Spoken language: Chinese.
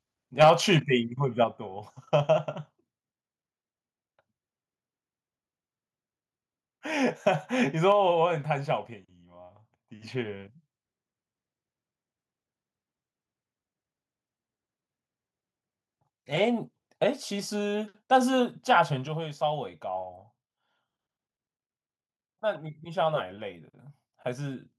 你要去冰会比较多。你说我我很贪小便宜吗？的确，哎哎，诶其实但是价钱就会稍微高哦那你你想要哪一类的？还是